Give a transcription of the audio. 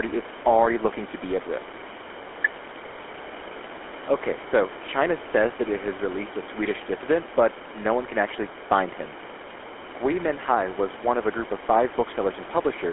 is already looking to be at risk. Okay, so China says that it has released a Swedish dissident, but no one can actually find him. Gui Minhai was one of a group of five booksellers and publishers